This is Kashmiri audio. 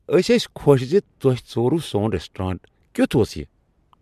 ٲسۍ ٲسۍ خۄش زِ تۄہہ ژوروٕ سون ریسٹوران کیتھ اوس یہ؟